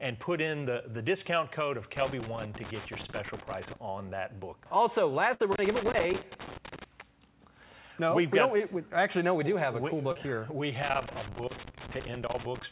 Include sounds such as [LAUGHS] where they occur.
and put in the, the discount code of KelbyOne to get your special price on that book. Also, lastly, we're going to give away no, we've we got, we, we, actually, no, we do have a cool book here. [LAUGHS] We have a book to end all books